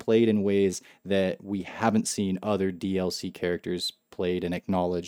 played in ways that we haven't seen other DLC characters played and acknowledged